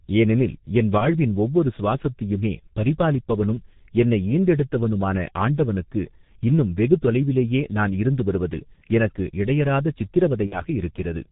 ஏனெனில் என் வாழ்வின் ஒவ்வொரு சுவாசத்தையுமே பரிபாலிப்பவனும் என்னை ஈன்றெடுத்தவனுமான ஆண்டவனுக்கு இன்னும் வெகுதொலைவிலேயே நான் இருந்து வருவது எனக்கு இடையறாத சித்திரவதையாக இருக்கிறது.